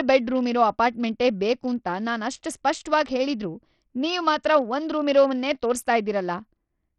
Bed ರೂಮಿರೋ ಅಪಾರ್ಟ್‌ಮೆಂಟೇ ಬೇಕೂಂತ ನಾನ್ ಅಷ್ಟ್‌ ಸ್ಪಷ್ಟವಾಗ್‌ ಹೇಳಿದ್ರೂ ನೀವ್‌ ಮಾತ್ರ ಒಂದ್‌ ರೂಮಿರೋವನ್ನೇ ತೋರ್ಸ್ತಾ ಇದೀರಲ!